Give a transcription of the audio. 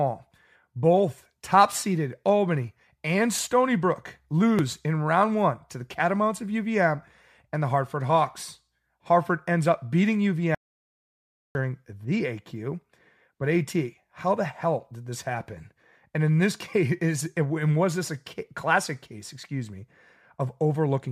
all. Both top seeded Albany and Stony Brook lose in round one to the Catamounts of UVM and the Hartford Hawks. Hartford ends up beating UVM securing the AQ. But AT, how the hell did this happen? And in this case, is and was this a classic case? Excuse me, of overlooking